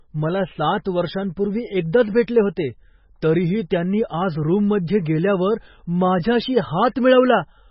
मला सात वर्षांपूर्वी एकदाच भेटले होते, तरीही त्यांनी आज रूममध्ये गेल्यावर माझ्याशी हात मिळवला